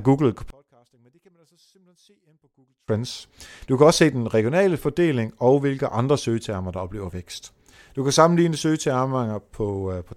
googlet podcasting, men det kan man altså simpelthen se ind på Google Trends. Du kan også se den regionale fordeling og hvilke andre søgetermer, der oplever vækst. Du kan sammenligne søgetermer på, øh, på